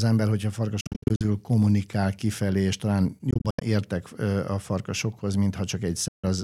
ember, hogyha a farkasok közül kommunikál kifelé, és talán jobban értek eh, a farkasokhoz, mintha csak egy száraz